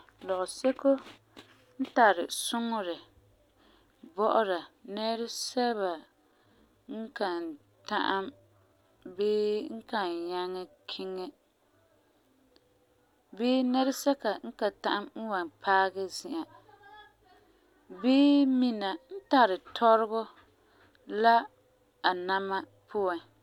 lɔgeseko n tari suŋerɛ bɔ'ɔra nɛresɛba n kan ta'am bii n kan nyaŋɛ kiŋɛ bii nɛresɛka n kan ta'am n wan paagɛ zi'an bii Mina n tari tɔregɔ la a nama puan